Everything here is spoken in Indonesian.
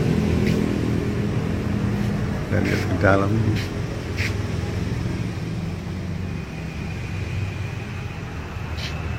kita lihat ke dalam